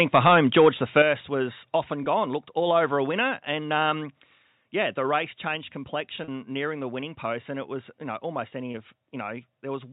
for home, George the First was off and gone. Looked all over a winner and. Um, yeah, the race changed complexion nearing the winning post, and it was you know almost any of you know there was